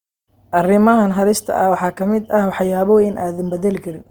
Arrimahan halista ah waxaa ka mid ah waxyaabo aadan bedeli karin.